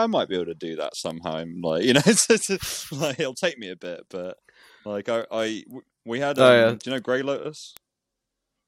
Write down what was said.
I might be able to do that somehow. Like you know, it's, it's, like it'll take me a bit, but like I, I we had. Oh, um, oh, yeah. Do you know Grey Lotus?